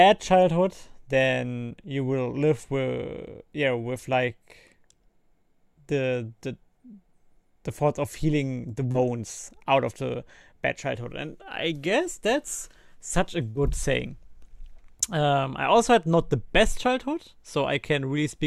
bad childhood, then you will live with yeah with like the the the thought of healing the wounds out of the bad childhood, and I guess that's such a good saying. Um, I also had not the best childhood, so I can really speak